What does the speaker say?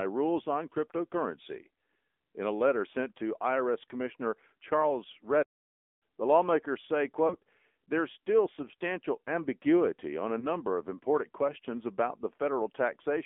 rules on cryptocurrency. In a letter sent to IRS Commissioner Charles Rettig, the lawmakers say, quote, there's still substantial ambiguity on a number of important questions about the federal taxation